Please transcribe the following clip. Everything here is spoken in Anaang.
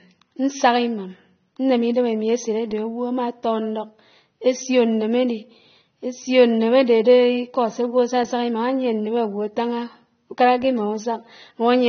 ñsúk ímám. ñnem ídon ámí ésit ádò ágwò ámá tó ñdók ésiò ñnede édí. ésiò ñnémé dé odò íkó sé áywò ásásak ímám. ányie nñame ágwò átáñá ùkáràké ímán ùsák. ánùñ ányié